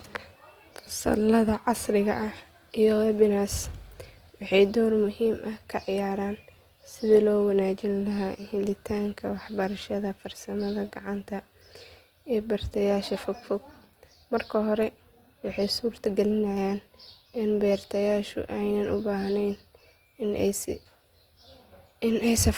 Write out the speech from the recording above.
Fasalada casriga ah iyo webinars waxay door muhiim ah ka ciyaaraan sidii loo wanaajin lahaa helitaanka waxbarashada farsamada gacanta ee bartayaasha fogfog. Marka hore waxay suurtagelinayaan in bartayaashu aanay u baahnayn in ay